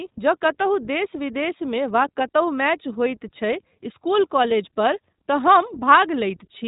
जँ कतहुँ देश विदेशमे वा कतहुँ मैच होइत छै इस्कूल काॅलेज पर तँ हम भाग लैत छी।